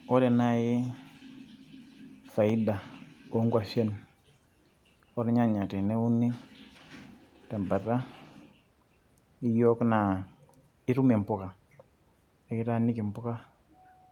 ore naaji faida oongwashen oornyanya teneuni tebata eyiok ,naa itum impuka ekitaniki impuka